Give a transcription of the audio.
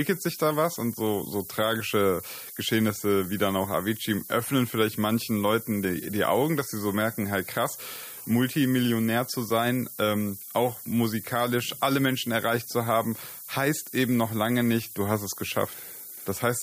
sich da was und so, so tragische Geschehnisse wie dann auch Avicii öffnen vielleicht manchen Leuten die, die Augen, dass sie so merken, halt krass, Multimillionär zu sein, ähm, auch musikalisch alle Menschen erreicht zu haben, heißt eben noch lange nicht, du hast es geschafft. Das heißt